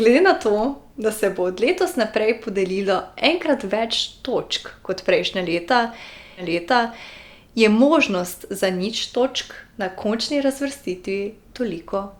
Glede na to, da se bo od letos naprej podelilo enkrat več točk kot prejšnja leta, je možnost za nič točk na končni razvrstitvi toliko